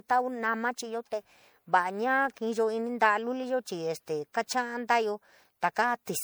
inn ta’a luliyo chii este kachaa nta’ayo taka tísí